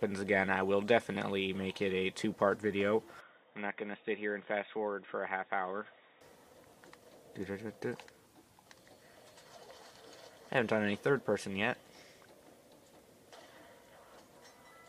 again, I will definitely make it a two-part video. I'm not going to sit here and fast forward for a half hour. Du -du -du I haven't done any third person yet.